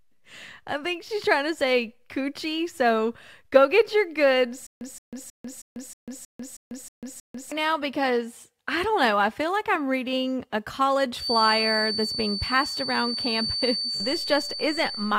I think she's trying to say coochie. So go get your goods now because I don't know. I feel like I'm reading a college flyer that's being passed around campus. this just isn't my